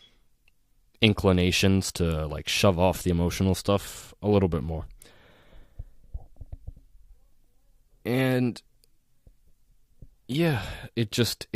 inclinations to like shove off the emotional stuff a little bit more. And yeah, it just